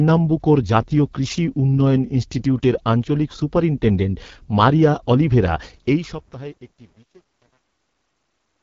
পার্নাম্বুকোর জাতীয় কৃষি উন্নয়ন ইনস্টিটিউটের আঞ্চলিক সুপারিনটেনডেন্ট, মারিয়া অলিভেরা, এই সপ্তাহে একটি বিশেষ ফেডারেল টাস্ক ফোর্সের